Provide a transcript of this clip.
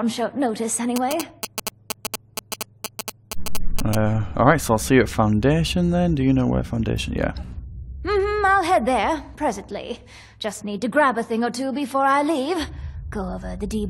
short notice, anyway. Uh, alright, so I'll see you at Foundation then. Do you know where Foundation? Yeah. Mm-hmm, I'll head there, presently. Just need to grab a thing or two before I leave. Go over the debug